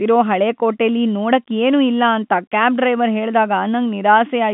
ಹಳೆ ಕೋಟೆಲಿ ನೋಡಕ್ ಏನೂ ಇಲ್ಲ ಅಂತ ಕ್ಯಾಬ್ ಡ್ರೈವರ್ ಹೇಳ್ದಾಗ ನಂಗ್ ನಿರಾಸೆ ಆಯ್ತು.